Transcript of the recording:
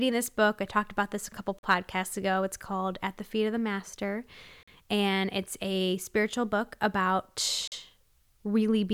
this book. I talked about this a couple podcasts ago. It's called At the Feet of the Master, and it's a spiritual book about really